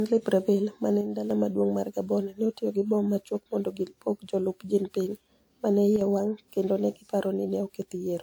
Libreville, ma eni dala maduonig ' mar Gaboni, ni e otiyo gi mbom machuok monido gipog jolup Jeani Pinig ma ni e iye owanig ' kenido ni e paro nii ni e oketh yiero.